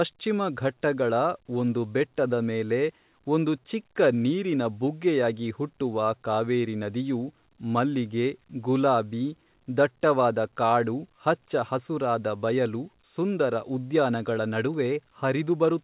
ಪಶ್ಚಿಮ ಘಟ್ಟಗಳ ಒಂದು ಬೆಟ್ಟದ ಮೇಲೆ ಒಂದು ಚಿಕ್ಕ ನೀರಿನ ಬುಗ್ಗೆಯಾಗಿ ಹುಟ್ಟುವ ಕಾವೇರಿ ನದಿಯು ಮಲ್ಲಿಗೆ ಗುಲಾಬಿ ದಟ್ಟವಾದ ಕಾಡು ಹಚ್ಚ ಹಸುರಾದ ಬಯಲು ಸುಂದರ ಉದ್ಯಾನಗಳ ನಡುವೆ ಹರಿದು